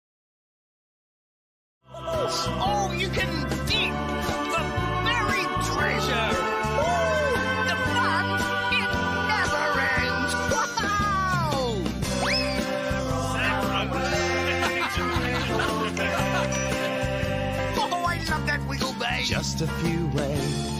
lots of friends else. Oh, you can dig the buried treasure. the fun, it never ends. Wow! oh, I love that Just a few waves,